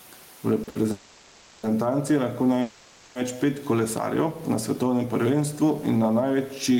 V reprezentanci je lahko največ pet kolesarjev, na svetovnem prvenstvu in na največjih